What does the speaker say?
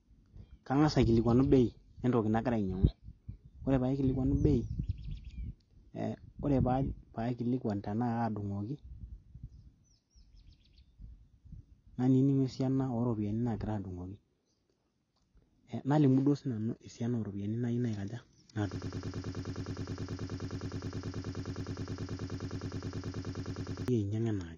kangasa aikilikuanu bei wentoki nagira ainyangu, ore paikilikuanu bei aah ore paikilikuan tenaa keeta entoki nadungoki ,naininingu esiana oropiyiani nagira adungoki naningu sinanu esiana oropiyiani naikaja nayieu ainyang anaake.